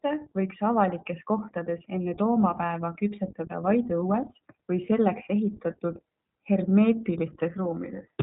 võiks avalikes kohtades enne toomapäeva küpsetada vaid õues või selleks ehitatud hermeetilistes ruumides.